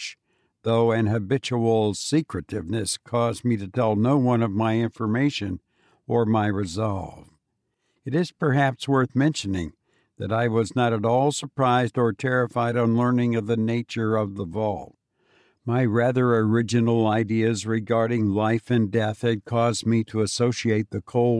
though an habitual secretiveness caused me to tell no one of my information or my resolve. It is perhaps worth mentioning that I was not at all surprised or terrified on learning of the nature of the vault. My rather original ideas regarding life and death had caused me to associate the cold